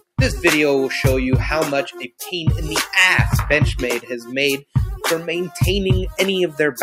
This video will show you how much a pain in the ass Benchmade has made for maintaining any of their